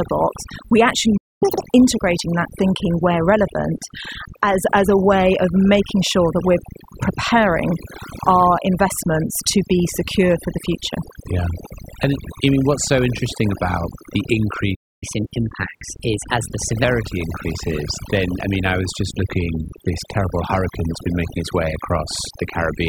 box. We actually need to be integrating that thinking where relevant, as as a way of making sure that we're preparing our investments to be secure for the future. Yeah. And I mean, what's so interesting about the increase in impacts is as the severity increases, then I mean, I was just looking this terrible hurricane that's been making its way across the Caribbean,